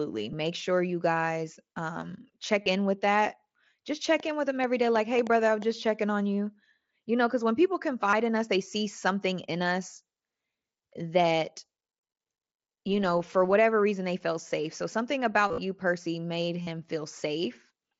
Make sure you guys um, check in with that. Just check in with them every day. Like, hey, brother, I'm just checking on you. You know, because when people confide in us, they see something in us that you know, for whatever reason they felt safe. So something about you Percy made him feel safe